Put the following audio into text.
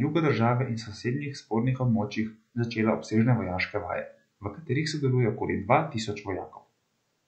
jugu države in sosednjih spornih območjih začela obsežne vojaške vaje, v katerih sodeluje okoli dva tisoč vojakov.